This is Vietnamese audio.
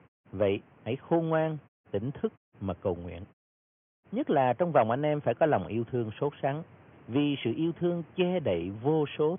Vậy hãy khôn ngoan, tỉnh thức mà cầu nguyện. Nhất là trong vòng anh em phải có lòng yêu thương sốt sắng, vì sự yêu thương che đậy vô số